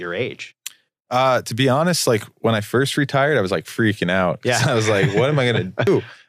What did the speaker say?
your age. Uh, to be honest, like when I first retired, I was like freaking out. Yeah. I was like, what am I going to do?